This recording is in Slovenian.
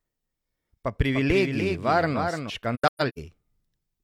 Pa privilegiji, varnost, škandali ...